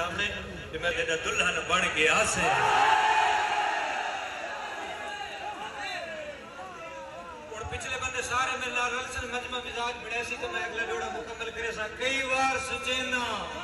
मिलावने तो मैं तेरा दुल्हन बन गया से मजमा मिजाज बढ़िया तो मैं अगला जोड़ा मुकम्मल करे सा कई बार सुचेना